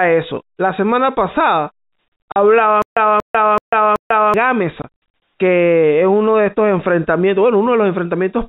a eso. La semana pasada hablábamos gámeza que es uno de estos enfrentamientos, bueno, uno de los enfrentamientos